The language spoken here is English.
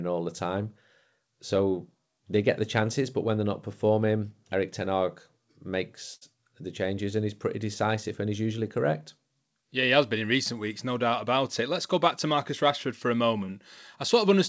all the time. So they get the chances, but when they're not performing, Erik Ten Hag makes the changes and he's pretty decisive and he's usually correct. Yeah, he has been in recent weeks, no doubt about it. Let's go back to Marcus Rashford for a moment. I sort of